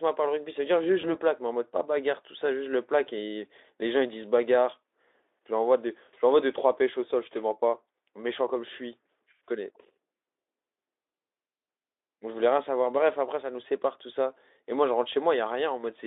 excité par le rugby, ça veut dire juste plaque, mais en mode pas bagarre, tout ça, juste je le plaque et les gens ils disent bagarre. Je l'envoie de, je l'envoie de trois pêches au sol, je te mens pas. Méchant comme je suis, je connais. Donc je voulais rien savoir. Bref, après ça nous sépare tout ça. Et moi je rentre chez moi, il y a rien en mode c'est.